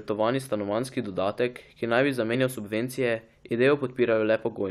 načrtovani stanovanjski dodatek, ki naj bi zamenjal subvencije, idejo podpirajo le pogojno.